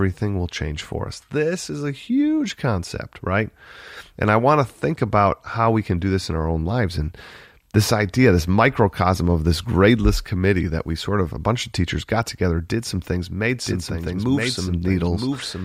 everything will change for us. This is a huge concept, right? And I want to think about how we can do this in our own lives. And this idea, this microcosm of this gradeless committee that we sort of, a bunch of teachers got together, did some things, made some things, moved some needles,